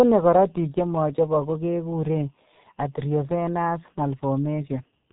bune karotiik che machopok ko kekure arteriovenous malformations .